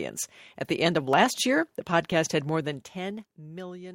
At the end of last year, the podcast had more than 10 million